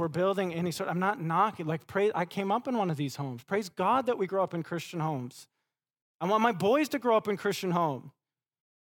we're building any sort, I'm not knocking. Like praise, I came up in one of these homes. Praise God that we grow up in Christian homes. I want my boys to grow up in Christian home.